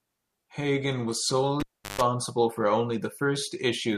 Hegen was solely responsible for only the first issues